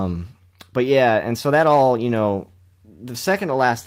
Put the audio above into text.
but yeah, and so that all you know the second to last